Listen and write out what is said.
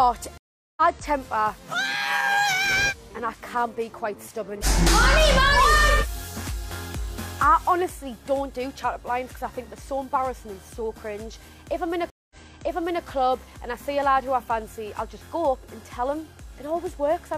got bad temper. Ah! and I can be quite stubborn. Money, money! I honestly don't do chat-up lines because I think they're so embarrassing and so cringe. If I'm in a club and I see a lad who I fancy, I'll just go up and tell him. It always works